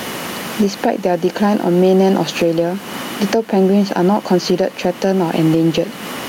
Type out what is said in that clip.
despite their decline on mainland Australia little penguins are not considered threatened or endangered